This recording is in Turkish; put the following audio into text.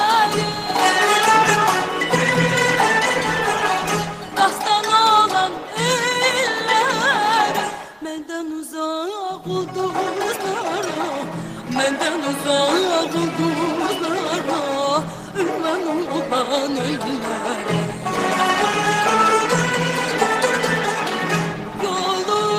Dastan oğlum üreyim Menden uzak olduzlara Menden uzak olduzlara Ürmen olan öldüler